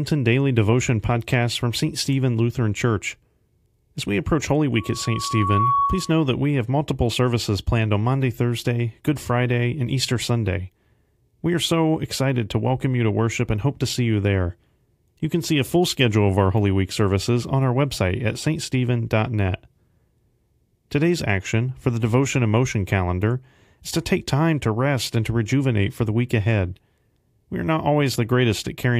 Lenten Daily Devotion Podcast from St. Stephen Lutheran Church. As we approach Holy Week at St. Stephen, please know that we have multiple services planned on Monday, Thursday, Good Friday, and Easter Sunday. We are so excited to welcome you to worship and hope to see you there. You can see a full schedule of our Holy Week services on our website at ststephen.net. Today's action for the Devotion Emotion Calendar is to take time to rest and to rejuvenate for the week ahead. We are not always the greatest at caring